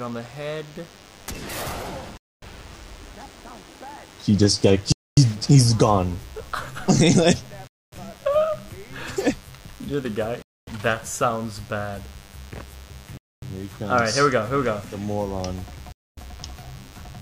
on the head. He just got. He, he's gone. You're the guy. That sounds bad. Here he comes. Alright, here we go, here we go. The moron.